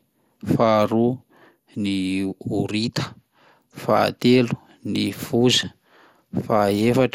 faharoa ny horita, fahatelo ny foza, fahaefatra